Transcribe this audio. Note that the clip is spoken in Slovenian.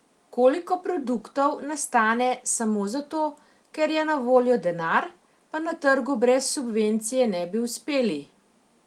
Koliko produktov nastane samo zato, ker je na voljo denar, pa na trgu brez subvencije ne bi uspeli?